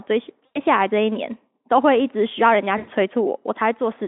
最接下来这一年，都会一直需要人家催促我，我才会做事